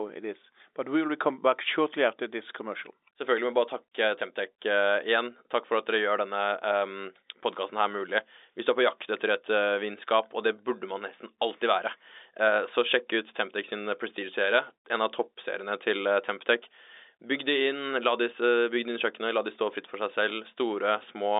it is. But we will come back shortly after this commercial. Selvfølgelig må vi bare takke Temtec uh, igjen. Takk for at dere gjør denne um, ehm, podkasten her mulig. Hvis du er på jakt etter et uh, vinskap, og det burde man nesten alltid være, uh, så sjekk ut Temtec sin Prestige-serie, en av toppseriene til uh, Temtec. Bygg de inn, la de, bygg de inn kjøkkenet, la de stå fritt for seg selv. Store, små,